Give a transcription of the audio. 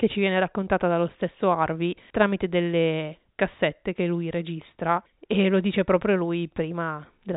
che ci viene raccontata dallo stesso Harvey tramite delle cassette che lui registra e lo dice proprio lui prima della